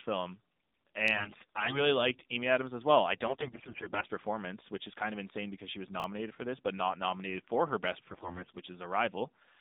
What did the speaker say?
film. And I really liked Amy Adams as well. I don't think this is her best performance, which is kind of insane because she was nominated for this, but not nominated for her best performance, which is Arrival.